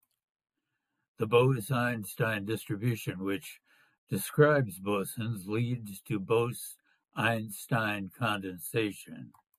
The Bose-Einstein distribution which describes bosons leads to Bose-Einstein condensation.